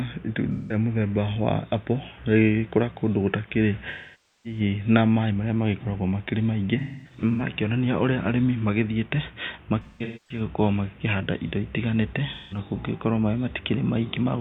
itũnda rĩa mũthemba wa apple rĩgĩkũra kũndũ gũtakĩrĩ hihi na maĩ marĩa magĩkoragwo makĩrĩ maingĩ makĩonanĩa ũrĩa arĩmĩ magĩthiĩte makĩgeretie magĩkorwo makĩhanda indo itiganĩte angĩkorwo maĩ matĩkĩrĩ maingĩ